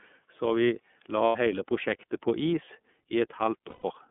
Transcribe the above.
Så vi la heile prosjektet på is i et halvt år.